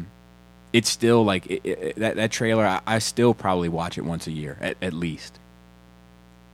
it's still like it, it, that that trailer. I, I, still probably watch it once a year at, at least.